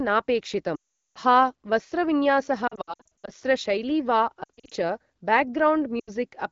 नापेक्षितम् हा वस्रविन्यासः वा वस्रशैलि वा अपि च बेग्रौण्ड् म्यूझिक्